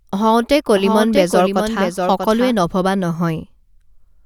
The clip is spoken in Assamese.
হওঁতে কলিমন বেজৰ কথা সকলোৱে নভৱা নহয়